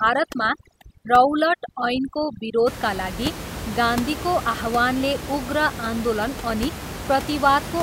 भारतमा, रौलट ऐनको विरोधका लागि गान्धीको आह्वानले उग्र आन्दोलन अनि प्रतिवादको